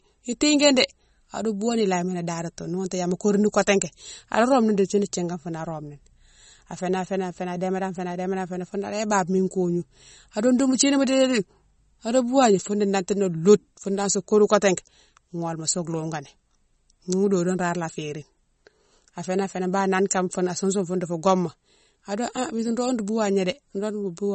itiké dé, ado boughani laye ma no dadatone ni ghouténe gnama korine kotéké ala rome ni di thini thigane foni rome ni, afénan fénan fénan adéma dane fénan, adéma dane fénan foune di hé baba mine kognou, ado doumo thini mo dédi, ado bou wagna foune nantiné loude foune dane so korou koté ké, gholma si loukani, boughoune dodo rare la férine, afénan, fénan bane nane kane foune a sousoune fou difo goma ado ha biti nro ro bou wagna dé, nro ro bou